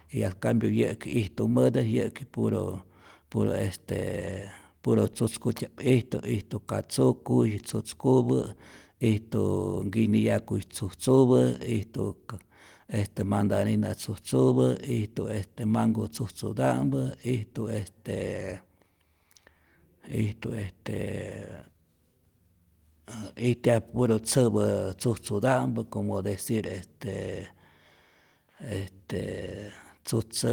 y al cambio yä'ki ijtumätät, yä'ki puro puro estee puro tzutzkutya'p ijtu, ijtu katzukuy tzutzkupä, ijtu nkiniyakuy tzujtzupä, ijtu kä mandarina tzujtzupä, ijtu este manhko tzujtzuta'mpä, ijtu estee ijtu est ijtyaj puro tzäpä tzujtzuta'mpä como decir este este tzutz